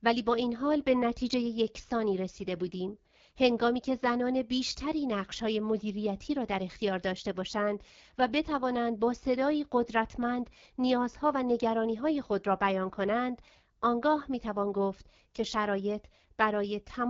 ولی با این حال به نتیجه یکسانی رسیده بودیم هنگامی که زنان بیشتری نقشهای مدیریتی را در اختیار داشته باشند و بتوانند با صدایی قدرتمند نیازها و نگرانیهای خود را بیان کنند آنگاه میتوان گفت که شرایط برای تمام